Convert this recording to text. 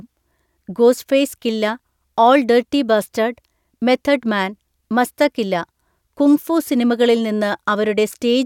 (Ghostface Killah, Ol'' Dirty Bastard, Method Man, Masta Killah) kung fu സിനിമകളിൽ നിന്ന് അവരുടെ stage